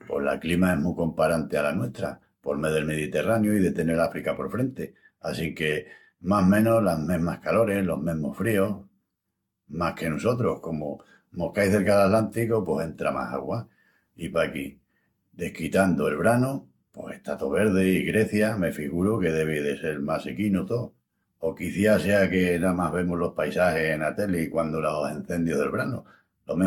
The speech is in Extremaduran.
pos la clima es mu comparanti ala nuestra por mé del Mediterraniu i de tenel África por frenti. Assinque más menus las mesmas caloris, los mesmus fríus. Más que nusotrus, comu mos cai cerca l'Atlánticu pos entra más augua i paquí, desquitandu el branu, pos está tó verdi i Grecia me figuru que devi de sel más sequinu tó. O quiciás sea que namás vemus los paisagis ena teli quandu los enciendus del branu. Lo